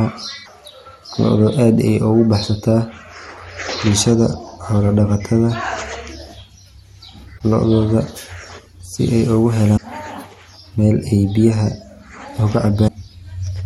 looda aad ayay ogu baxsataa, bulshada xoola dhaqatada loododa si ay ogu helan Mel ay biyaha oga cabaan,